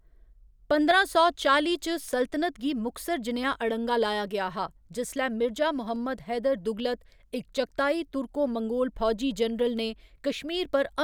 पंदरां सौ चाली च, सल्तनत गी मुखसर जनेहा अड़ंगा लाया गेआ हा जिसलै मिर्जा मुहम्मद हैदर दुगलत, इक चगताई तुर्को मंगोल फौजी जनरल ने कश्मीर पर